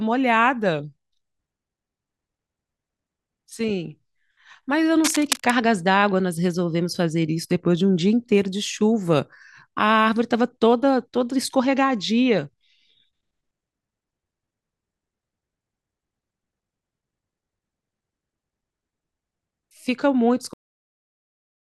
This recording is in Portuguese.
molhada. Sim. Mas eu não sei que cargas d'água nós resolvemos fazer isso depois de um dia inteiro de chuva. A árvore estava toda, toda escorregadia. Fica muito